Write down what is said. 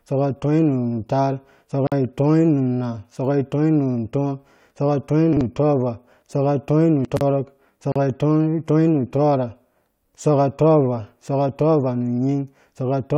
Isɔkka tɔi nuntaar isɔkka tɔi nu una isɔkka tɔi nu ntɔɔ, isɔkka tɔi nu utɔɔvaa, isɔkka tɔi nu utɔrɔk isɔkka tɔi nu utɔɔrha isɔkka tɔi nmu utɔɔrha, isɔkka tɔɔva, isɔkka ɔɔvaa nu nying, isɔkka